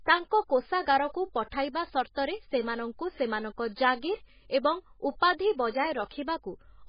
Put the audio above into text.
ତାଙ୍କ କୋଷାଗାରକୁ ପଠାଇବା ସର୍ତ୍ତରେ ସେମାନଙ୍କୁ ସେମାନଙ୍କ ଜାଗୀର ଏବଂ ଉପାଧି ବଜାୟ ରଖିବାକୁ